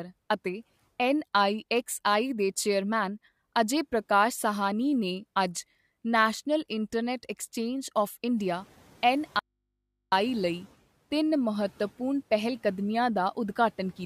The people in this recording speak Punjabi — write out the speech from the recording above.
ਅਤੇ ਐਨਆਈਐਕਸਆਈ ਦੇ ਚੇਅਰਮੈਨ ਅਜੈ ਪ੍ਰਕਾਸ਼ ਸਾਹਨੀ ਨੇ ਅੱਜ National Internet Exchange of India NIXI ਲਈ ਤਿੰਨ ਮਹੱਤਵਪੂਰਨ ਪਹਿਲਕਦਮੀਆਂ ਦਾ ਉਦਘਾਟਨ